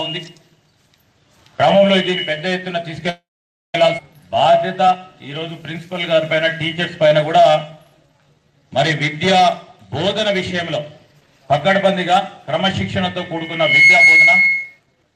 ఉంది క్రమంలో దీన్ని పెద్ద ఎత్తున తీసుకెళ్లాల్సిన బాధ్యత ఈరోజు ప్రిన్సిపల్ గారి పైన టీచర్స్ పైన కూడా మరి విద్యా బోధన విషయంలో పక్కడబందిగా క్రమశిక్షణతో కూడుకున్న విద్యా బోధన